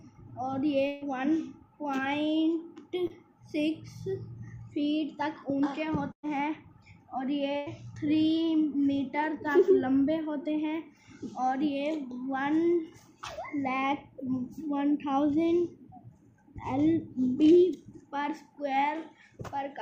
और ये one point six feet तक ऊंचे होते हैं और ये थ्री मीटर तक लंबे होते हैं और ये one lakh one thousand L B per square पर